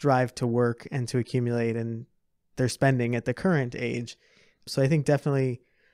drive to work and to accumulate and their spending at the current age so i think definitely